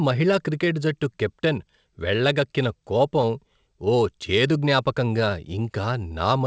మహిళా క్రికెట్ జట్టు కెప్టెన్ వెళ్లగక్కిన కోపం ఓ చేదు జ్ఞాపకంగా ఇంకా నా